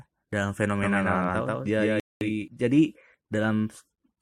dalam fenomena rantau jadi jadi dalam